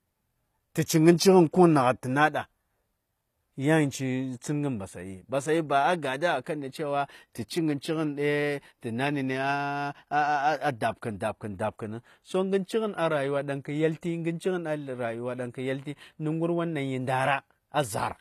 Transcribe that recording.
ci:ghən-tə ci gən ci:ghən har kuŋ naghat tə na:ɗa, ya:n cin tsəngən Basayi, Basayi ba a gâda a kan da cewa tə ci gən ci:ghən tə na̱ nə a da:bkən-da:bkən-da:bkənəŋ. So ngən ci:ghən a rayuwa ɗaŋ kə yeltən-ngən ci:ghən a rayuwa ɗaŋ kə yeltən, nə ngərwon ɗaŋ yi nda:ra a za:r,